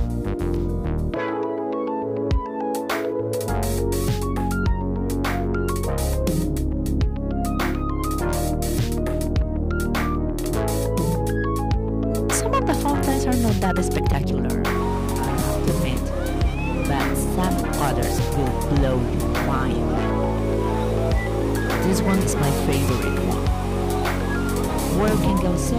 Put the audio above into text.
sub spectacular. admit, but some others will blow your mind. This one is my favorite one. Where can go so